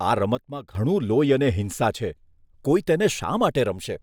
આ રમતમાં ઘણું લોહી અને હિંસા છે. કોઈ તેને શા માટે રમશે?